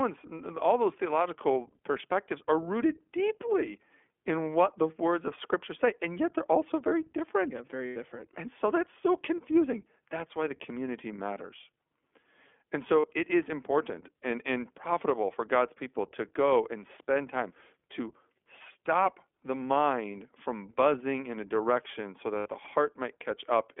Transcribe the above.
one's, all those theological perspectives are rooted deeply in what the words of Scripture say. And yet they're also very different. Yeah, very different. And so that's so confusing. That's why the community matters. And so it is important and, and profitable for God's people to go and spend time to stop the mind from buzzing in a direction so that the heart might catch up